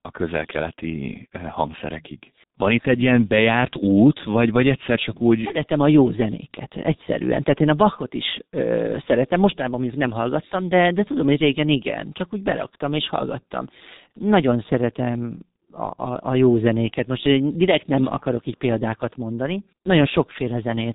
a közelkeleti eh, hangszerekig? Van itt egy ilyen bejárt út, vagy, vagy egyszer csak úgy... Szeretem a jó zenéket, egyszerűen. Tehát én a Bachot is ö, szeretem. Mostanában mondjuk nem hallgattam, de, de tudom, hogy régen igen. Csak úgy beraktam és hallgattam. Nagyon szeretem a, a, a jó zenéket. Most direkt nem akarok így példákat mondani. Nagyon sokféle zenét